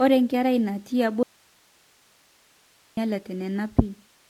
ore nkera naatii abori einyalate nena pii